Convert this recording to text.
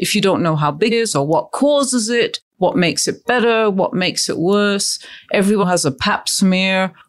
if you don't know how big is or what causes it, what makes it better, what makes it worse. Everyone has a pap smear